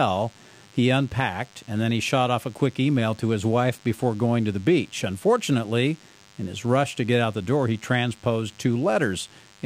he unpacked and then he shot off a quick email to his wife before going to the beach. Unfortunately, in his rush to get out the door, he transposed two letters